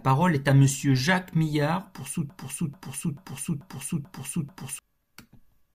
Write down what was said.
parole est à Monsieur Jacques Myard, pour soutenir